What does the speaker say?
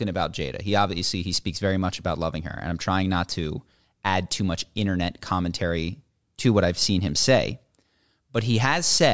about Jada, he obviously he speaks very much about loving her, and I'm trying not to add too much internet commentary to what I've seen him say but he has